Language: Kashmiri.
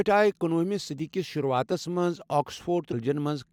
پٲٹھۍ آے کنوہمہِ صدی کِس شروعاتس منٛز آکسفورڈ تہٕ کالجن منٛز